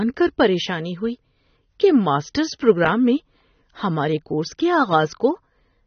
کر پریشانی ہوئی کہ ماسٹرز پروگرام میں ہمارے کورس کے آغاز کو